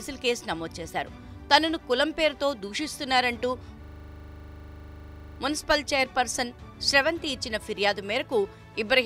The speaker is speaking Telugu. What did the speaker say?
కేసు నమోదు చేశారు తనను కులం పేరుతో దూషిస్తున్నారంటూ మున్సిపల్ చైర్పర్సన్ శ్రవంతి ఇచ్చిన ఫిర్యాదు మేరకు